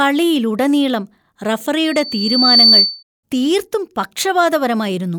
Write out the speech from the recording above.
കളിയിലുടനീളം റഫറിയുടെ തീരുമാനങ്ങൾ തീർത്തും പക്ഷപാതപരമായിരുന്നു.